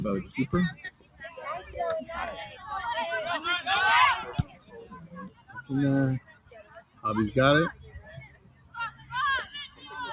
by the keeper. Back in there. Hobby's got it.